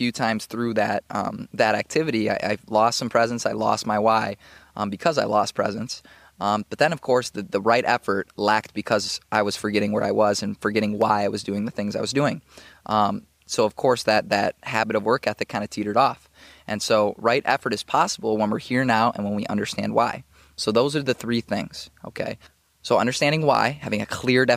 few times through that um, that activity. I, I, lost some presence. I lost my why um, because I lost presence. Um, but then, of course, the, the right effort lacked because I was forgetting where I was and forgetting why I was doing the things I was doing. Um, so, of course, that that habit of work ethic kind of teetered off. And so, right effort is possible when we're here now and when we understand why. So, those are the three things. Okay. So understanding why, having a clear